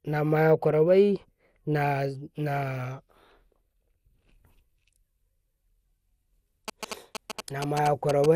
namayaƙa rabai namaya ƙaƙabai